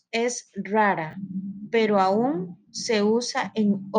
es rara, pero aún se usa en